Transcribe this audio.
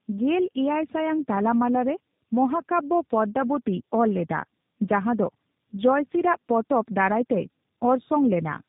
ᱜᱮᱞ ᱮᱭᱟᱭ ᱥᱟᱭᱟᱝ ᱛᱟᱞᱟᱢᱟᱞᱟ ᱨᱮ ᱢᱟᱦᱟᱠᱟᱵᱭᱚ ᱯᱚᱫᱢᱟᱵᱚᱛᱤᱭ ᱚᱞ ᱞᱮᱫᱟ ᱡᱟᱦᱟᱸᱫᱚ ᱡᱚᱭᱥᱤᱨ ᱟᱜ ᱯᱚᱛᱚᱵ ᱫᱟᱨᱟᱭᱛᱮᱭ ᱚᱨᱥᱚᱝ ᱞᱮᱱᱟ ᱾